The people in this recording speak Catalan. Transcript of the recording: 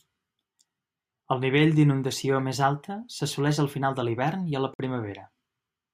El nivell d'inundació més alta s'assoleix al final de l'hivern i a la primavera.